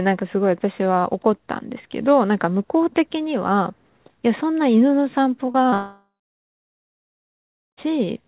なんかすごい私は怒ったんですけど、なんか向こう的には、いや、そんな犬の散歩がし、